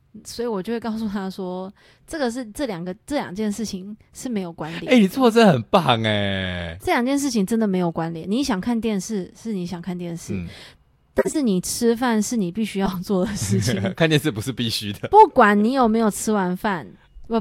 所以我就会告诉他说，这个是这两个这两件事情是没有关联。哎，你做的真的很棒哎！这两件事情真的没有关联。你想看电视是你想看电视，但是你吃饭是你必须要 做的事情。看电视不是必须的，不管你有没有吃完饭，我